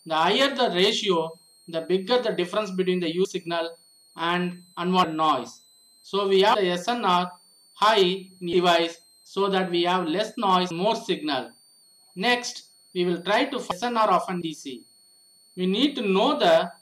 The higher the ratio, the bigger the difference between the useful signal and unwanted noise. So we have the SNR high in device so that we have less noise more signal. Next, we will try to find SNR of an ADC. We need to know the